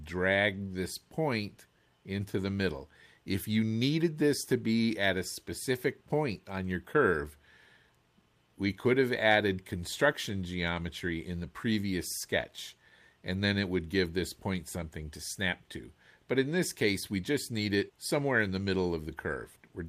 drag this point into the middle. If you needed this to be at a specific point on your curve, we could have added construction geometry in the previous sketch, and then it would give this point something to snap to. But in this case, we just need it somewhere in the middle of the curve. We're